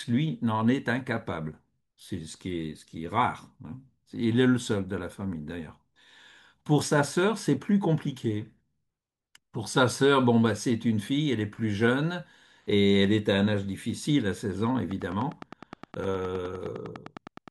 lui, n'en est incapable. C'est ce qui est, ce qui est rare, hein. Il est le seul de la famille, d'ailleurs. Pour sa sœur, c'est plus compliqué. Pour sa sœur, bon, bah, c'est une fille, elle est plus jeune et elle est à un âge difficile, à 16 ans évidemment. Euh,